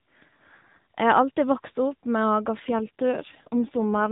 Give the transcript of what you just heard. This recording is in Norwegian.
Jeg har alltid vokst opp med å gå fjelltur om sommeren.